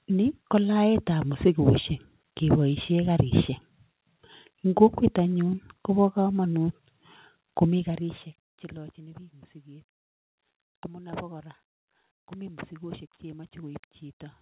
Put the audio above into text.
Ni ko laetab muzikosiek keboisie garisiek, ing kokwet anyun kobo kamanut komi garisiek che lochini piich muziket amun abo kora, komi muzikosiek chemache koip chito